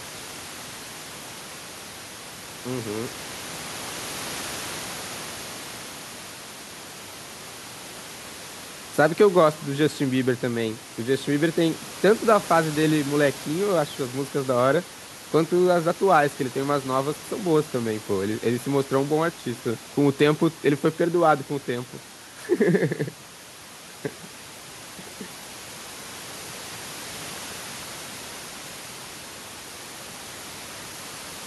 Uhum. Sabe que eu gosto do Justin Bieber também. O Justin Bieber tem tanto da fase dele molequinho, eu acho as músicas da hora, quanto as atuais, que ele tem umas novas que são boas também, pô. Ele, ele se mostrou um bom artista. Com o tempo, ele foi perdoado com o tempo.